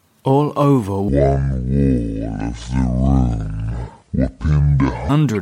All over one wall of the room were pinned a hundred